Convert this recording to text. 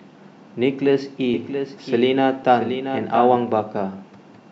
Nicholas Ee Selena Tan and Awang Bakar